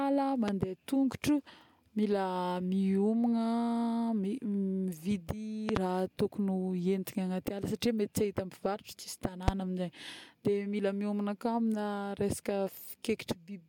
ala mandeha antongotro, mila mihomagna˂noise˃ mividy raha tokogny entigny agnaty ala satria mety ts ahita mpivarotro tsisy tagnana aminjay de mila miomagna ka amina resaka kekitrign'ny